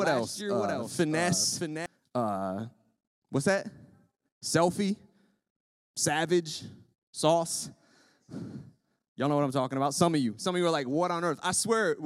last year, what else? Uh, finesse, uh, what's that? Selfie, Savage, Sauce. Y'all know what I'm talking about. Some of you, some of you are like, what on earth? I swear,